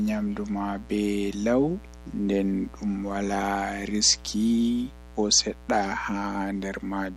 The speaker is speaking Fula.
njogii so miɗo waɗi neɗɗaare moƴƴere e nyallude njamaaji.